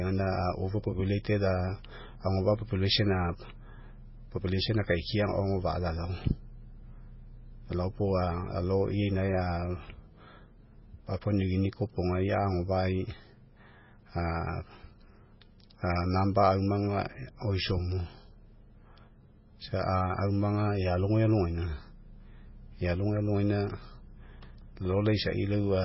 gaina over populated agofa'a population, population akaikia agofa'a lalao. Lalao puo ia inae papua new guinea kopoga ia agofa'ai number aumaga oiso mo. Isa aumaga ealogai alogaina, ealogai alogaina lalao laisai lau